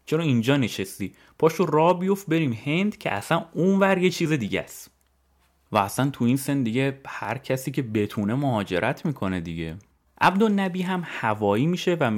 چرا اینجا نشستی پاشو را بیوف بریم هند که اصلا اونور یه چیز دیگه است و اصلا تو این سن دیگه هر کسی که بتونه مهاجرت میکنه دیگه عبدالنبی هم هوایی میشه و